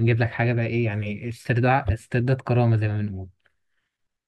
نجيب لك حاجه بقى ايه يعني استرداد استرداد كرامه زي ما بنقول